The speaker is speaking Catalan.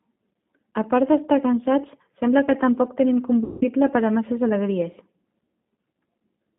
A part d'estar cansats, sembla que tampoc tenim combustible per a massa alegries.